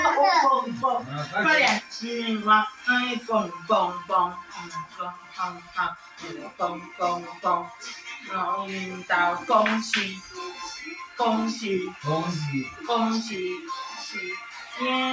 蹦 快点，是吧？再蹦蹦蹦，啊，好，好，再蹦蹦蹦。好，领导，恭喜恭喜恭喜恭喜，